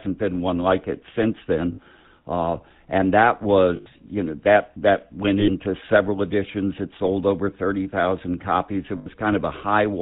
been one like it since then. Uh, and that was, you know, that that went into several editions. It sold over thirty thousand copies. It was kind of a high